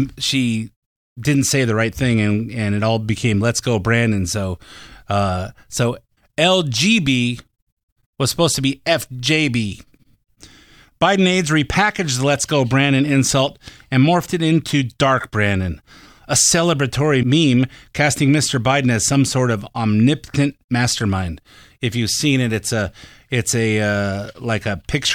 she didn't say the right thing, and and it all became "Let's go, Brandon." So uh, so LGB was supposed to be FJB. Biden aides repackaged the Let's Go Brandon insult and morphed it into Dark Brandon, a celebratory meme casting Mr. Biden as some sort of omnipotent mastermind. If you've seen it, it's a it's a uh, like a picture